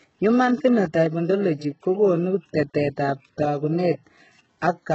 Human Phenotype Ontology kogonu tetet ab takunet ak